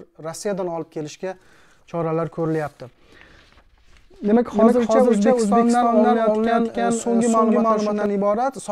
rossiyadan olib kelishga choralar ko'rilyapti demak hozircha o'zbekistondan olinayotgan e, so'nggi ma'lumotlar shundan iborat